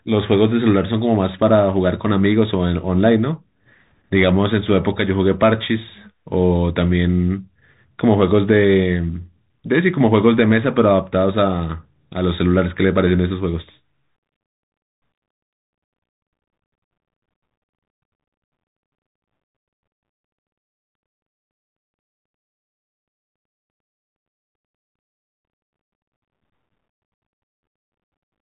los juegos de celular son como más para jugar con amigos o en, online, ¿no? Digamos, en su época yo jugué Parchís o también como juegos de, de sí, como juegos de mesa, pero adaptados a, a los celulares. ¿Qué le parecen esos juegos?